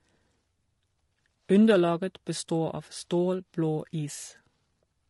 Underlaget består av stålblå is.